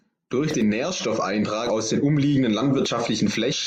Durch den Nährstoffeintrag aus den umliegenden landwirtschaftlichen Flächen